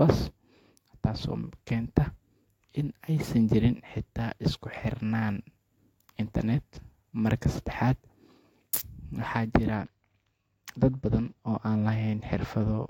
towers, taasoo keenta in aysan jirin xitaa isku xirnaan internet. Marka saddexaad, waxaa jira dad badan oo aan lahayn xirfado